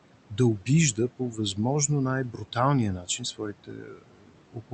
да обижда по възможно най-бруталния начин своите